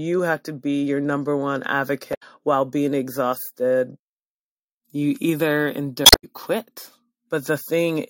you have to be your number one advocate while being exhausted. You either endure quit. But the thing